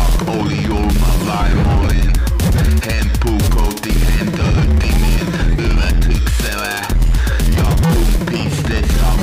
oli julma vaimoin. Hän pukotti häntä ytimen yllätyksellä ja kun piste